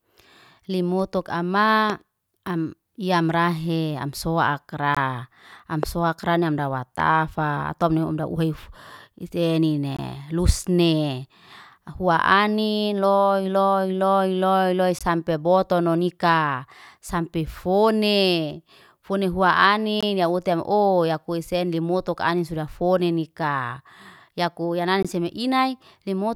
Limotok ama am yamrahe, am sowakra. Am sowakra ni amda watafa, atom noi amda uhef isenine lusne. Afuwa anin loy loy loy loy loy sampe botono nikaa. Sampe fone, fone huwa anin, ya utema ow, ya kuese limotok anin suda fone nikaa. Ya ku yanani seme inay, limotok